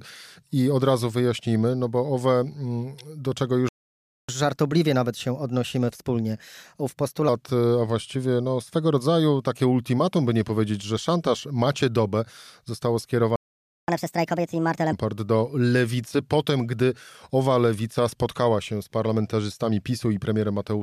i od razu wyjaśnijmy, no bo owe, mm, do czego już żartobliwie nawet się odnosimy wspólnie, ów postulat, e, a właściwie no, swego rodzaju takie ultimatum, by nie powiedzieć, że szantaż macie dobę, zostało skierowane przez strajk kobiet i Martę Lempart do lewicy, potem gdy owa lewica spotkała się z parlamentarzystami PiSu i premierem Mateuszem